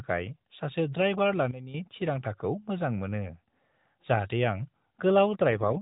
थाखाय सासे ड्राइभार लानायनि थिरांथाखौ मोजां मोनो, जाहाथे आं गोलाव ड्राइभआव